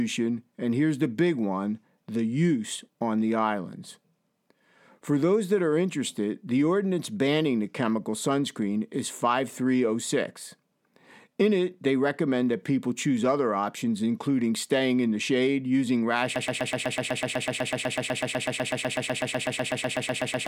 and here's the big one, the use on the islands. For those that are interested, the ordinance banning the chemical sunscreen is 5306. In it, they recommend that people choose other options, including staying in the shade, using rash